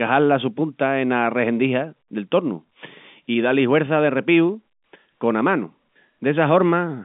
encaxal la su punta ena rehendija del tornu i dá-li huerça de repíu cona manu, dessa horma